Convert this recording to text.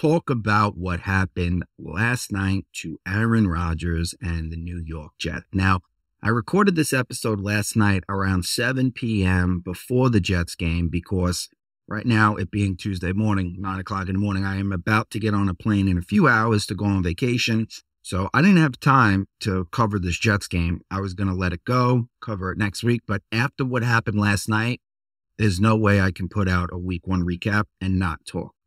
talk about what happened last night to Aaron Rodgers and the New York Jets. Now, I recorded this episode last night around 7 p.m. before the Jets game because right now, it being Tuesday morning, nine o'clock in the morning, I am about to get on a plane in a few hours to go on vacation. So I didn't have time to cover this Jets game. I was going to let it go, cover it next week. But after what happened last night, there's no way I can put out a week one recap and not talk